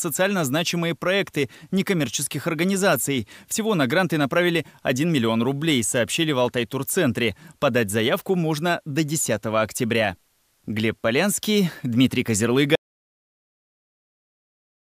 социально значимые проекты некоммерческих организаций. Всего на гранты направили 1 миллион рублей, сообщили в Алтай-турцентре. Подать заявку можно до 10 октября. Глеб Полянский, Дмитрий Козерлыга,